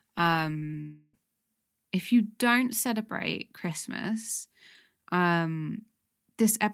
Um, if you don't celebrate Christmas, um, this